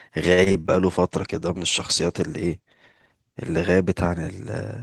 غايب بقاله فترة كده من الشخصيات اللي ايه اللي غابت عن ال